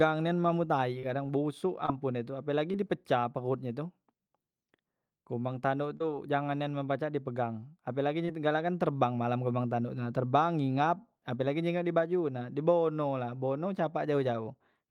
nian mambo tai kadang bosok ampun he tu apelagi di pecah pehut he tu kumang tanduk tu jangan nian men pacak di pegang apelagi ye kan galak terbang malam kumang tanduk terbang ngingap apelagi hingap di baju nah di bonoh lah bonoh capak jaoh- jaoh